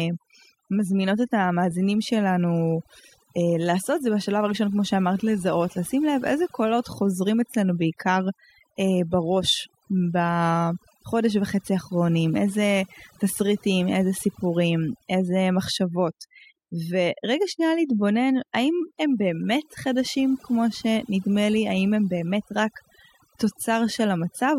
מזמינות את המאזינים שלנו אה, לעשות זה בשלב הראשון, כמו שאמרת, לזהות, לשים לב איזה קולות חוזרים אצלנו בעיקר אה, בראש בחודש וחצי האחרונים, איזה תסריטים, איזה סיפורים, איזה מחשבות. ורגע שנייה להתבונן, האם הם באמת חדשים כמו שנדמה לי, האם הם באמת רק תוצר של המצב,